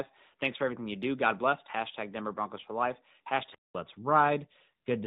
Thanks for everything you do. God bless. Hashtag Denver Broncos for life. Hashtag Let's Ride. Good